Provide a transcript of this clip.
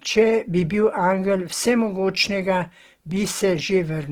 Če bi bil angel Vsemogočnega, bi se že vrnil.